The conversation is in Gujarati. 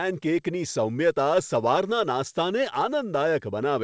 પેનકેકની સૌમ્યતા સવારના નાસ્તાને આનંદદાયક બનાવે